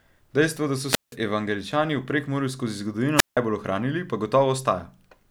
Dejstvo, da evangeličani v Prekmurju skozi zgodovino najbolj ohranili, pa gotovo ostaja.